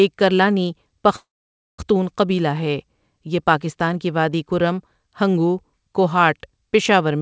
ایک کرلانی پختون قبیلہ ہے یہ پاکستان کی وادی کرم ، ہنگو ، کوھاٹ ، پشاور